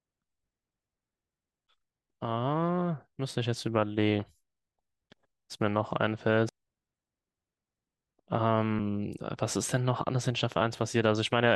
Ah, müsste ich jetzt überlegen, was mir noch einfällt. Ähm, was ist denn noch anders in Staffel eins passiert? Also ich meine, er hat